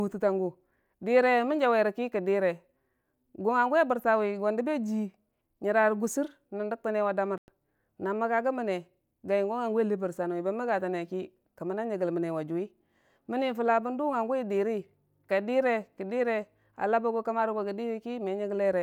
mwotətangu dire, mən jauwere ki, kə dire, agwa hangu a bɨrsawi go dəgɨəne wa damər na məgga gəməne, gai gu hangu acii bʊrsanwi, bən məgga gəm əne ki ka məna nyagelmən ajuwi, mənni Fulla bən du hongu diri, kə dire kə dire, a labe a yu kəm mare go gə diwiki me nyagelere,